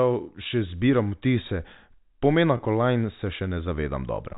še zbiram vtise, pomena kolajn se še ne zavedam dobro.